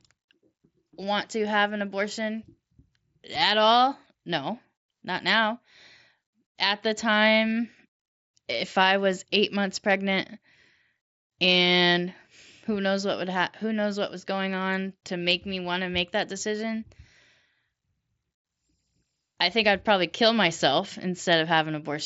want to have an abortion at all? No, not now. At the time, if I was eight months pregnant and who knows what would ha- who knows what was going on to make me want to make that decision, I think I'd probably kill myself instead of have an abortion